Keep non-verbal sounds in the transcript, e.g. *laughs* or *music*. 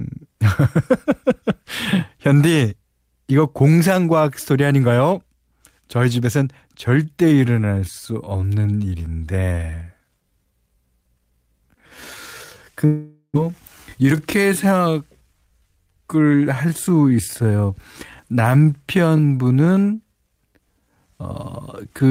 *laughs* 현디, 이거 공상과학 소리 아닌가요? 저희 집에선 절대 일어날 수 없는 일인데. 이렇게 생각을 할 수 있어요. 남편분은, 어, 그,